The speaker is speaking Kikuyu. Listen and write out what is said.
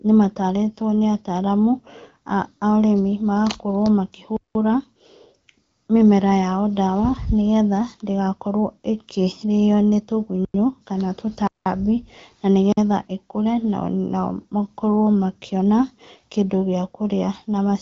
nĩmatarĩtwo nĩ ataramu a ũrĩmi magakorwo makĩhũra mĩmera yao ndawa nĩ getha ndĩgakorwo ĩkĩrĩo nĩ tũgunyũ kana tũtambi na nĩgetha ĩkũre nao makorwo makĩona kĩndũ gĩa kũrĩa na